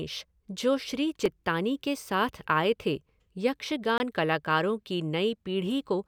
जो श्री चित्तानी के साथ आए थे, यक्षगान कलाकारों की नई पीढ़ी को